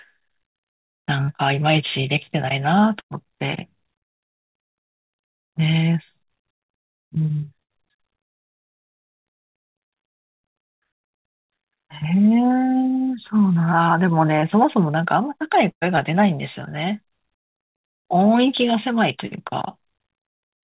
なんかいまいちできてないなと思って。ねえ、すうん。へえ、そうな。あでもね、そもそもなんかあんま高い声が出ないんですよね。音域が狭いというか。